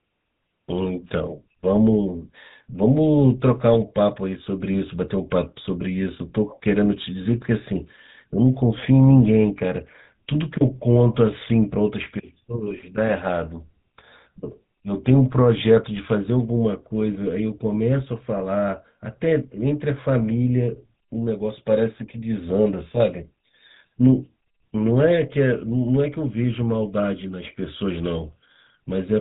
Então, vamos, vamos trocar um papo aí sobre isso, bater um papo sobre isso. Eu Tô querendo te dizer porque assim, eu não confio em ninguém, cara. Tudo que eu conto assim para outras pessoas dá errado. Eu eu tenho um projeto de fazer alguma coisa, aí eu começo a falar, até entre a família, o negócio parece que desanda, sabe? Não, não é que é- não é que eu vejo maldade nas pessoas, não mas é